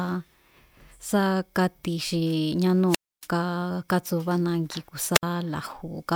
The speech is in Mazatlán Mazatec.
sá káti xi ñánúu̱ kátsubá nangi ku̱ sá la̱ju̱